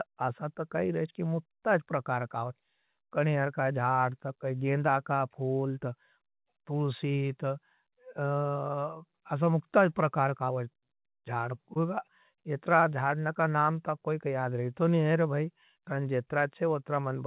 कनियर का जाड़, जेंदा का फूल, तुलसी का पाउदा प्रकार का पाउदा है, जाड़ भी है। येत्रा जाड़ नका नाम ता कोई का याद रहतो नहीं है रभाई, जेत्रा चेव उत्रा मन